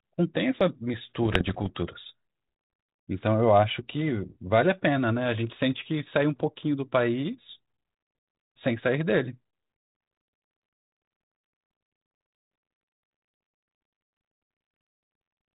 contém essa mistura de culturas. Então eu acho que vale a pena, né? A gente sente que sai um pouquinho do país sem sair dele.